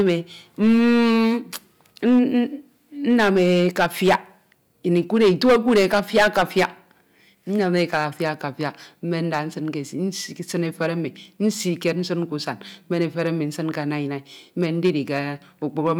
e nnam e ke afiak, nnyin ikud e ke afiak, itu okud e ke afiak ke afiak, mmenda nsin ke esi, nsin efere mmi nsi kied nsin k'usan mmen efere mmi nsin ke nainai mmen ndidi ke ukpibe